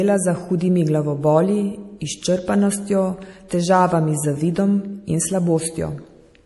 za hudimi glavoboli, izčrpanostjo, težavami z vidom in slabostjo.